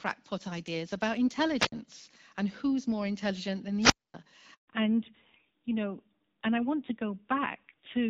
crackpot ideas about intelligence and who's more intelligent than And, you know, and I want to go back to